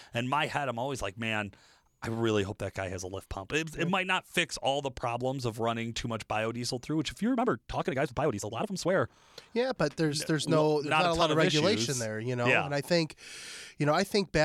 And my head, I'm always like, man, I really hope that guy has a lift pump. It, it, might not fix all the problems of running too much biodiesel through, which, if you remember talking to guys with biodiesel, a lot of them swear yeah, but there's there's no not, not a, a lot of regulation issues. there, you know. Yeah. And I think, you know, I think